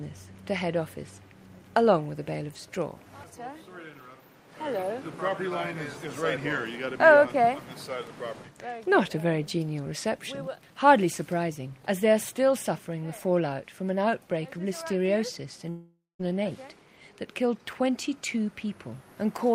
Business to head office, along with a bale of straw. Hello. The property line is, is right here. You got to be oh, okay. on, on, this side of the property. Not a very genial reception. Hardly surprising, as they are still suffering the fallout from an outbreak of listeriosis in 2008 that killed 22 people and